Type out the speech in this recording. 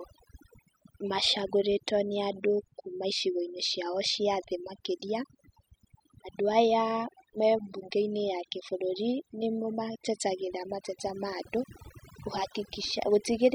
macagũrĩtwo nĩ andũ kuma icigo-inĩ ciao cia thĩ makĩria. Andũ aya me mbunge-inĩ ya kĩbũrũri nĩmo matetagĩra mateta ma andũ kũ hakikisha gũtigĩrĩra